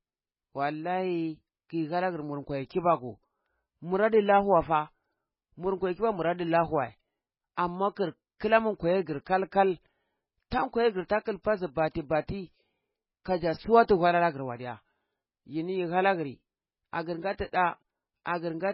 wallahi ki hangar mu gwadi mukibaku mura di lahu we fa mur nkwayir kibaku mura di lahu we ama far kilama nkwayir gar kal kal ta nkwayir ga ta kal bazi bati bati kaza suwati waleh ana gar diya yini yi hana gari agar gati ndah agar ngati